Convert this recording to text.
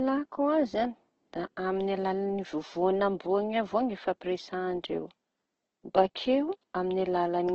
fahalalako azy en da amin'ny alalan'ny vovoan'amboa iñy avao no hifampiresahan-dreo bakeo amin'ny alalan'ny